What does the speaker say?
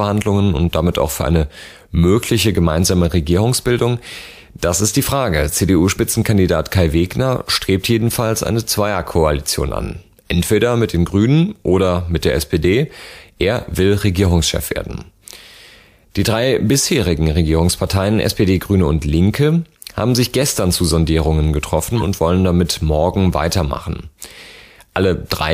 und damit auch für eine mögliche gemeinsame Regierungsbildung? Das ist die Frage. CDU-Spitzenkandidat Kai Wegner strebt jedenfalls eine Zweierkoalition an. Entweder mit den Grünen oder mit der SPD. Er will Regierungschef werden. Die drei bisherigen Regierungsparteien SPD, Grüne und Linke haben sich gestern zu Sondierungen getroffen und wollen damit morgen weitermachen. Alle drei